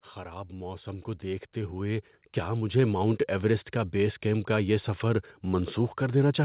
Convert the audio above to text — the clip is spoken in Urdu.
خراب موسم کو دیکھتے ہوئے، کیا مجھے ماؤنٹ ایورسٹ کے بیس کیمپ کا یہ سفر منسوخ کر دینا